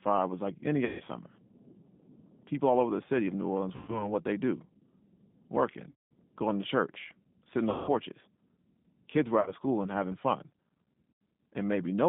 was like any summer. People all over the city of New Orleans what they do working, going to church, sitting porches. Kids were school and having fun. And maybe